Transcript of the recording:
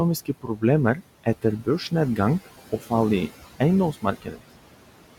økonomiske problemer etter børsnedgang og fall i eiendomsmarkedet?